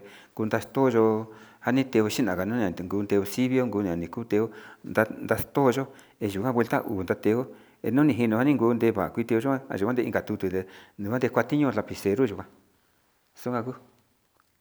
kutan toyo'o njani xhianu xhinaga kundeo tenguu kundeo xinrio kundea niko'o kundeo ndax daxtoyo eyuu kuan kundateo enoni kunde yuun ndeva'a kuiten yikuan undeo inka tute ndekuatineo lapicero yikuan xongan njuu.